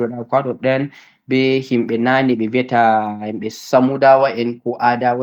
jaɗa'go ha ɗoɗɗon be himɓe na'ne ɓe viyata samudawa en ko a'dawa